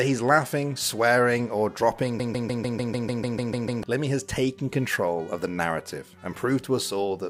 he's laughing, swearing, or dropping Limmy has taken control of the narrative and proved to us all that